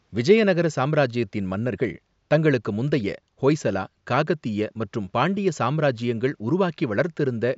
விஜயநகர சாம்ராஜ்யத்தின் மன்னர்கள் தங்களுக்கு முந்தைய ஹோய்ஸலா, காகதீய மற்றும் பாண்டிய சாம்ராஜ்யங்கள் உருவாக்கி வளர்த்திருந்த